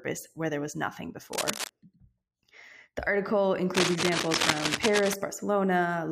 purpose where there was nothing before. The article includes examples from Paris, Barcelona,